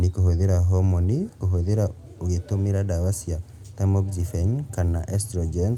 kũhũthĩra homoni kuhuthira ugitumira ndawa cia tamoxifen kana estrogens